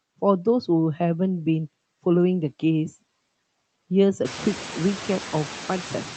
for those who haven't been following the case here's a quick recap of what's happened